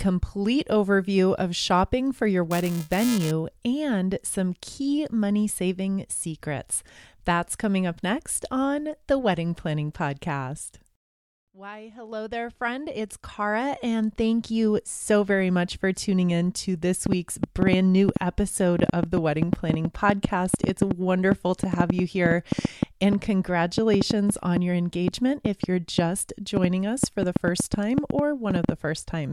complete overview of shopping for your wedding venue, and some key money saving secrets. That's coming up next on the Wedding Planning Podcast. Why, hello there, friend. It's Kara, and thank you so very much for tuning in to this week's brand new episode of the Wedding Planning Podcast. It's wonderful to have you here, and congratulations on your engagement if you're just joining us for the first time or one of the first times.